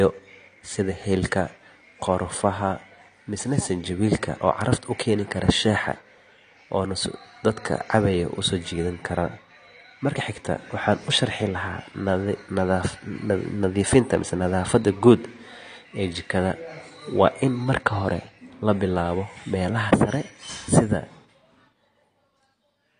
Marka xigta, waxaan u sharxi lahaa nadiifinta guud ee jikada. Waa in marka hore la bilaabo meelaha sare sida